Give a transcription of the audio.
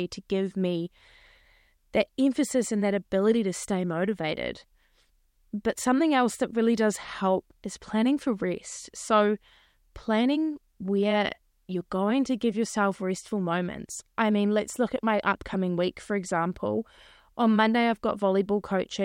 to give me that emphasis and that ability to stay motivated. But something else that really does help is planning for rest. So, planning where you're going to give yourself restful moments. I mean, let's look at my upcoming week, for example. On Monday, I've got volleyball coaching